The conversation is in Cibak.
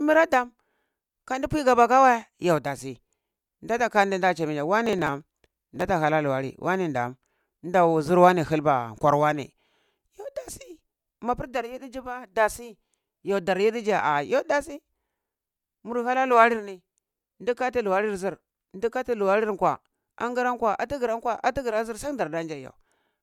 murei dam kandi pue ka baka wei yo datsi data kam di da cemai wane na'am data ha la luwali wane na'am da wu zir wane khilba kwar wane yo datsi mapur da yidi jiba datsi yo daryidi ji yo datsi yo daryidi ji yo datsi mur hala luwalirni du kafu lwalir zir, du kati luwalur kwa, angram kwa, atgran kwa, atgran nzir san darda jeyoh